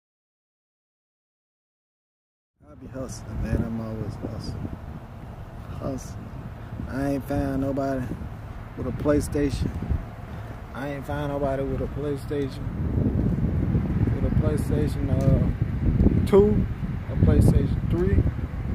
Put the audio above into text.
here. So, I be hustling, man. I'm always hustling. Hustling. I ain't found nobody with a PlayStation. I ain't found nobody with a PlayStation. With a PlayStation, uh, 2, a PlayStation 3,